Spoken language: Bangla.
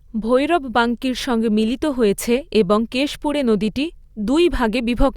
ভৈরববাঙ্কির সঙ্গে মিলিত হয়েছে এবং কেশপুরে নদীটি দুই ভাগে বিভক্ত